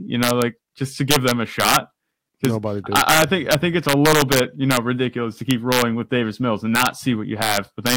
You know, like just to give them a shot. Nobody I, I, think I think it's a little bit you know ridiculous to keep rolling with Davis Mills and not see what you have with